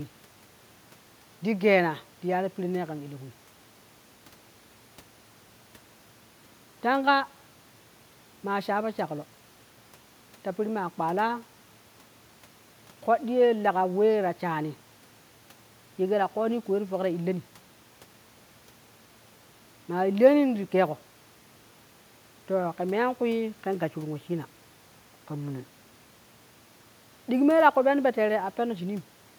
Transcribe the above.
ti geena ti yaaro pirenne kan ele goi, tanga maa shaa po shaklo, ta piri maa kpalaa koddi ye lega wee ta shaani ye keta koowani kai ta illon maa illeni ti geego to ke mee an kui ken gasshirin weshiina ken munun ɗigi mee ta kopyan teere a peno shinim.